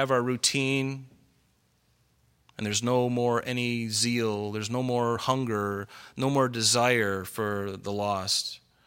have our routine, and there's no more any zeal, there's no more hunger, no more desire for the lost.